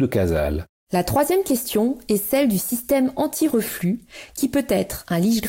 de Casal. La troisième question est celle du système anti-reflux, qui peut être un liche